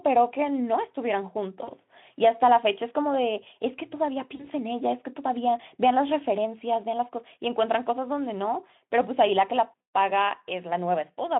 superó que no estuvieran juntos. Y hasta la fecha es como de, es que todavía piensen en ella, es que todavía vean las referencias, vean las cosas y encuentran cosas donde no. Pero pues ahí la que la paga es la nueva esposa,